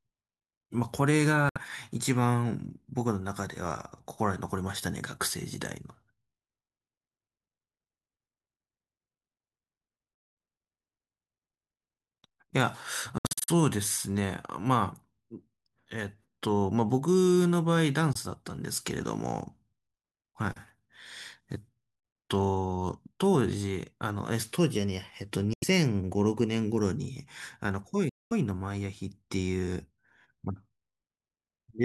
まあ、これが一番僕の中では心に残りましたね、学生時代の。いや、あ、そうですね。まあ、えっと、まあ、僕の場合ダンスだったんですけれども、はいと、当時、あの、え、当時はねえ、えっと、2005、6年頃に、あの、恋、恋のマイアヒっていう、まで